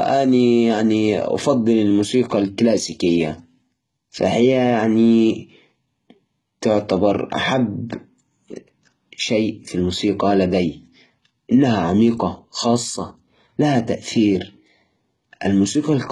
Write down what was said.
أنا أحب الموسيقى الحجازية لأنها تحمل طابعاً مميزاً وجميل وتعبر عن ثقافتنا وهويتنا الكلمات غالباً تعكس مشاعر وأحاسيس عميقة والألحان تكون حماسية وراقصة الموسيقى